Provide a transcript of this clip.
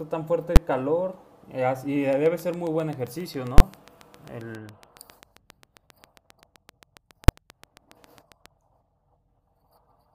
tan fuerte el calor eh, as- y debe ser muy buen ejercicio, ¿no? El...